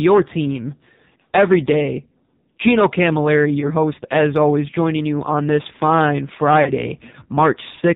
team every day. Gino Camilleri, your host, as always, joining you on this fine Friday, March 6th